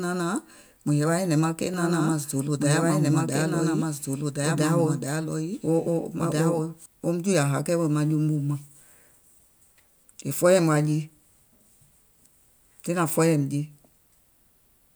naanȧàŋ, mùŋ he wa nyɛ̀nɛ̀ŋ maŋ keì naanààŋ, maŋ zòòlò Dayà maŋ hùmàŋ Dayà ɗɔɔ yii, wo Dayà o o o oum jùùyà hakɛ̀ wèè maŋ, è fɔɔyɛ̀ìm wa jii, tiŋ nàŋ fɔɔyɛ̀ìm jii.